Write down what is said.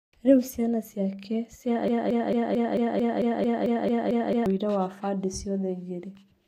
Rĩu ciana ciake cia ũndũire wa bandĩ cĩothe igĩrĩ.